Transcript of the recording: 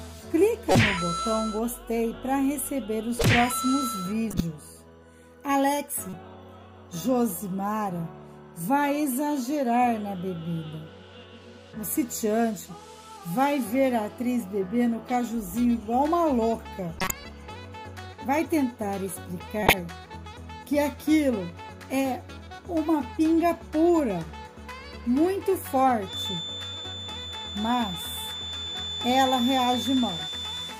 Clica no botão gostei para receber os próximos vídeos. Alex, Josimara vai exagerar na bebida. O sitiante vai ver a atriz bebendo cajuzinho igual uma louca. Vai tentar explicar que aquilo é uma pinga pura, muito forte mas ela reage mal.